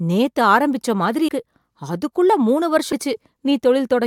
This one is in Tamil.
நேத்து ஆரம்பிச்ச மாதிரி இருக்கு, அதுக்குள்ள மூணு வருஷம் ஆகிடுச்சு நீ தொழில் தொடங்கி.